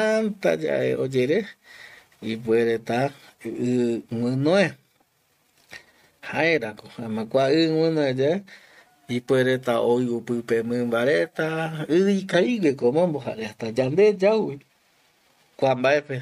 täta yae oyere ipuereta i guinoe jaerako, jaema kua i guinoe yae ipuereta oiu pipe mimba reta i ikavigueko omombo jare hasta yande yauvi kua mbaepe